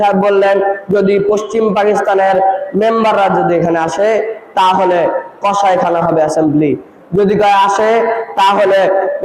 সাহেব বললেন যদি পশ্চিম পাকিস্তানের মেম্বাররা যদি এখানে আসে তাহলে খানা হবে অ্যাসেম্বলি যদি কেউ আসে তাহলে